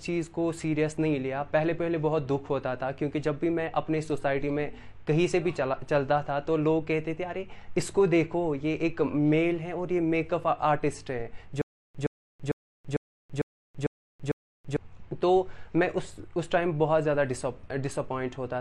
चीज़ को सीरियस नहीं लिया पहले पहले बहुत दुख होता था क्योंकि जब भी मैं अपने सोसाइटी में कहीं से भी चला चलता था तो लोग कहते थे अरे इसको देखो ये एक मेल है और ये मेकअप आर्टिस्ट है जो तो मैं उस उस टाइम बहुत ज़्यादा डिसअपॉइंट होता